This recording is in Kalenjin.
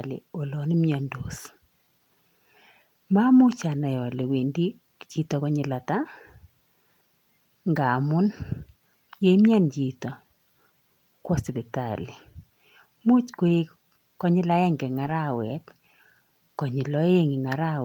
olon imiandos, mamuch anai ale wendi chito konyil ata ngamun ye imian chito kwo sipitali, much koek konyil agenge eng arawet, konyil aeng eng arawet